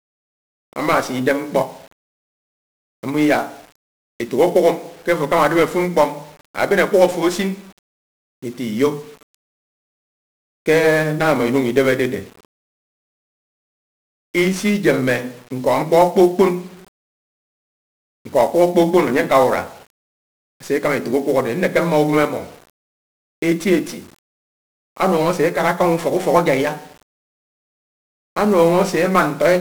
àmá asidép ñklọ amó iyá etók àkúk nì kè àfó asin ãnye ate íyo ké ñangà imo ìnúng idép àdédé. Isìjèmé ñkọ ñkpọ àkpókpón ñkọ akùk akpókpón ãnye àká uruà, ásekàma efók akùk adé ñèké mmá uñwém àmọ éti-éti ànúng áse akàlá àkàmá àfõk ufọk àjàyà anúngó asé amá ntọ